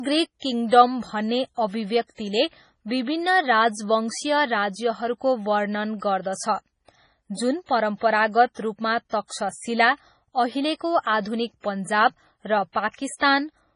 Greek kingdom भन्ने अभिव्यक्तिले विभिन्न राजवंशीय राज्यहरूको वर्णन गर्दछ, जुन परम्परागत रूपमा तक्षशिला, अहिलेको आधुनिक पन्जाब र पाकिस्तान,